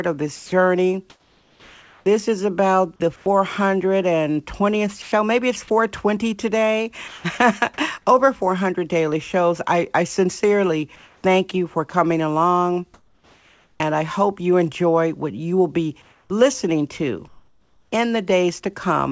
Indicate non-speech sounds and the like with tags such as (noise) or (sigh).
of this journey. This is about the 420th show. Maybe it's 420 today. (laughs) Over 400 daily shows. I, I sincerely thank you for coming along, and I hope you enjoy what you will be listening to in the days to come